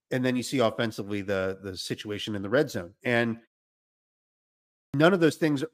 And then you see offensively the the situation in the red zone. And none of those things